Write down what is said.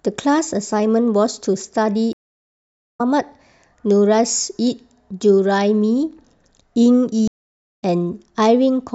the class assignment was to study Mohammad Nurrasyid Juraimi Ying E and Irene